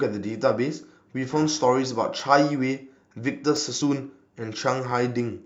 At The Database We found stories about Chai Yee Wei Victor Sassoon and Chiang Hai Ding